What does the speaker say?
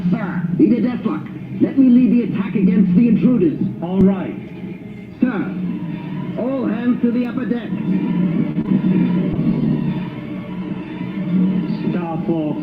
sir. Leader Desslok, let me lead the attack against the intruders. All right. Sir, all hands to the upper deck. Star